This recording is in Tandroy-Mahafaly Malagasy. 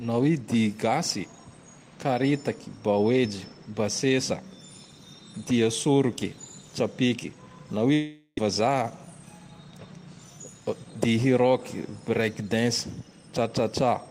Naho i dihy gasy: kirataky, baoejy, basesa, dia soroky, tsapiky. naho vazaha: dihy Rock, break dance, tratratra!